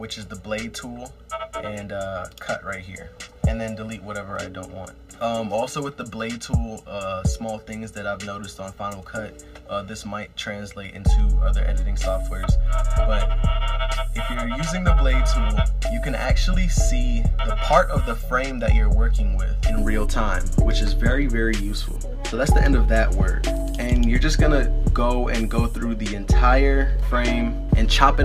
which is the blade tool, and uh, cut right here and then delete whatever I don't want. Um, also with the blade tool, uh, small things that I've noticed on Final Cut, uh, this might translate into other editing softwares, but if you're using the blade tool, you can actually see the part of the frame that you're working with in real time, which is very, very useful. So that's the end of that word. And you're just gonna go and go through the entire frame and chop it